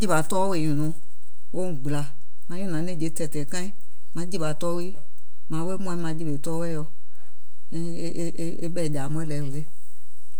jìwà tɔɔ wèè nyùnɔ̀ɔŋ wouŋ gbìlà, maŋ nyùnàŋ nɛ̀ŋje tɛ̀ɛ̀tɛ̀ɛ̀ kaiŋ, maŋ jìwà tɔɔ wii, mààŋ wèè muàŋ maŋ jìwè tɔɔ wɛɛ̀ yɔ, e e e ɓɛ̀ɛ̀jàa mɔ̀ɛ̀ lɛɛ̀ hoe?